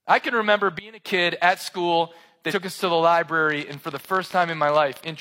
I can remember being a kid at school, they took us to the library, and for the first time in my life,